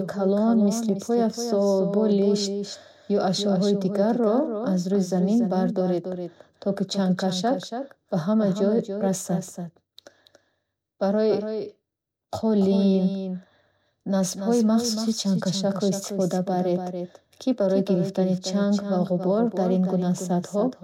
ашёҳои калон, мисли пойафзол, болишт ё ашёи дигарро аз рӯи замин бардоред, то ки чангкашак ба ҳама ҷой расад. Барои қолин, насбҳои махсуси чангкашакро истифода баред, ки барои гирифтани чанг ва ғубор дар ин гуна сатҳҳо